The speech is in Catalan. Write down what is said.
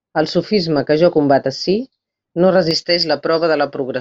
El sofisma que jo combat ací no resisteix la prova de la